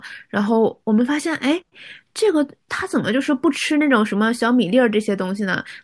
然后我们发现，哎，这个它怎么就是不吃那种什么小米粒儿这些东西呢？